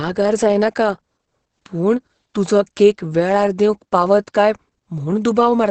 रागार जायनाका, पूण तुजो केक वेळार दिवंक पावत काय म्हूण दुबाव मारता